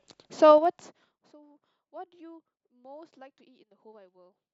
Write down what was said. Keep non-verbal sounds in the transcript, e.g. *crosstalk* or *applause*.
*noise* so what's so what do you most like to eat in the whole wide world